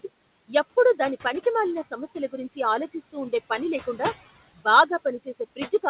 ఎప్పుడూ దాని పనికిమాలిన సమస్యల గురించి ఆలోచిస్తూ ఉండే పని లేకుండా బాగా పనిచేసే ఫ్రిజ్